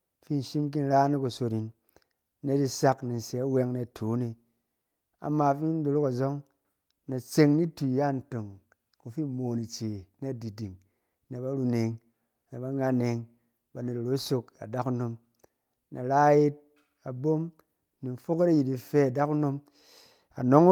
fi in shim in ra ni kusot ꞌin, na sak ni in sɛ awɛng naton e. Ama fi in dorok azɔng, na tse nitu iya ntong, ifi moon ice nadiding, na baruneng, na banyaneng, banet irosok adakunom. Na ra yit abom, ni in fok yit ayɛt ifɛ adakunom, anɔng wu